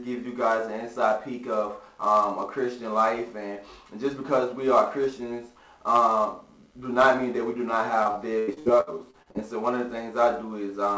give you guys an inside peek of um, a Christian life, and, and just because we are Christians, um, do not mean that we do not have daily struggles. And so one of the things I do is um,